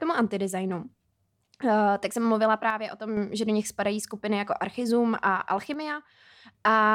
tomu antidesignu, Eh, tak jsem mluvila právě o tom, že do nich spadají skupiny jako Archizum a Alchymia a